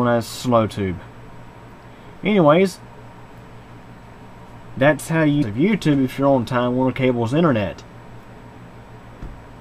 as SlowTube. Anyways, that's how you of YouTube if you're on Time Warner Cable's internet.